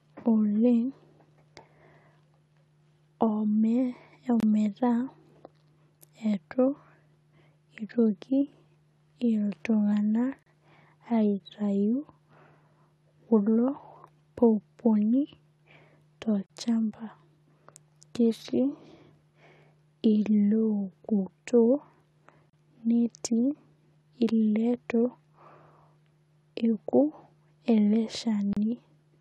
oleng' ometaa eitu eitoki iltung'anak aitayu kulo paipaini tolchamba. Ketii ilootokutuo netii ileitu eoku ele shani